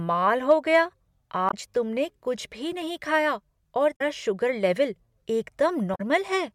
कमाल हो गया, आज तुमने कुछ भी नहीं खाया और शुगर लेवल एकदम नॉर्मल है!